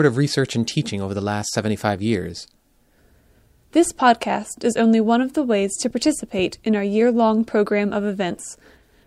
of research and teaching over the last 75 years. This podcast is only one of the ways to participate in our year long program of events